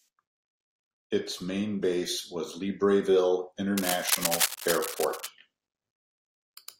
Its main base was Libreville International Airport.